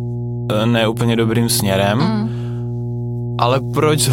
eh, neúplně dobrým směrem, uh-huh. ale proč